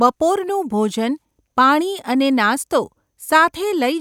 બપોરનું ભોજન, પાણી, અને નાસ્તો સાથે લઈ